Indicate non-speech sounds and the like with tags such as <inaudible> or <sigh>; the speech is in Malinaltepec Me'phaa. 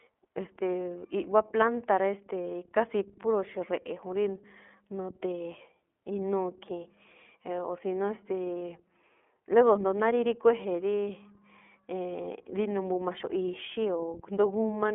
Ste̱e̱, i̱ꞌwá planta rá, casi puro ixe̱ re̱ꞌe̱ juun rí nudee̱ inúu khii̱n. O si no, e̱ste̱e̱, luego jndo náá rí kuéje̱ rí n <hesitation> b <hesitation> axo̱ꞌ ixí, o jndo g <hesitation> a